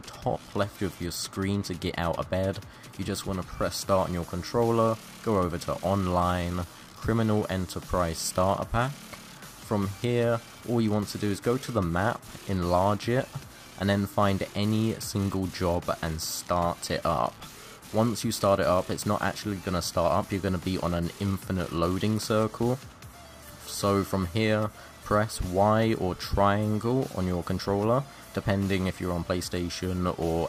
top left of your screen to get out of bed you just want to press start on your controller go over to online criminal enterprise starter pack from here, all you want to do is go to the map, enlarge it, and then find any single job and start it up. Once you start it up, it's not actually going to start up, you're going to be on an infinite loading circle. So from here, press Y or triangle on your controller, depending if you're on PlayStation or